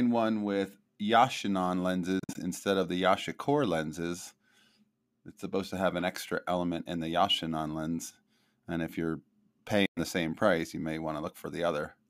one with Yashinon lenses instead of the Yashikor lenses, it's supposed to have an extra element in the Yashinon lens. And if you're paying the same price, you may want to look for the other